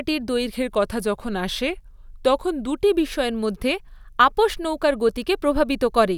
দৈর্ঘ্যর কথা যখন আসে, তখন দুটি বিষয়ের মধ্যে আপোস নৌকার গতিকে প্রভাবিত করে।